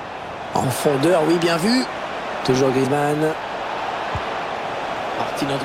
En profondeur, oui, bien vu. Toujours Griezmann. Martin